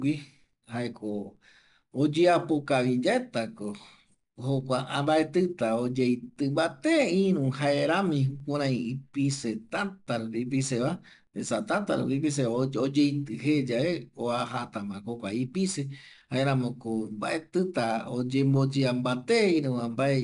jaeko oyeapo kavi yaetako jokua, mbaetƚta oyeitƚ mbate iru jaerami kurai ipise täta ipiseva, esa täta rupi ipiseva oyeitƚ jeyae oajatamako ipise, jaeramoko mbaetƚta oyemboyea mbate iruva mbae